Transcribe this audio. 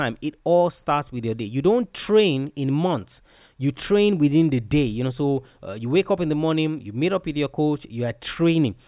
time. It all starts with your day. You don't train in months. You train within the day. You know, so uh, you wake up in the morning, you meet up with your coach, you are training